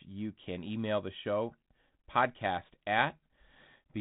you can email the show podcast at